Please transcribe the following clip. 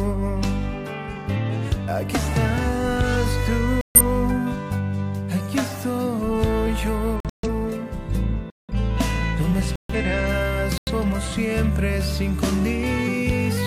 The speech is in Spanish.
Aquí estás tú, aquí estoy yo siempre sin condición